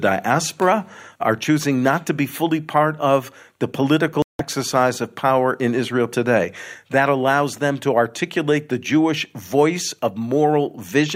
diaspora are choosing not to be fully part of the political exercise of power in Israel today. That allows them to articulate the Jewish voice of moral vision,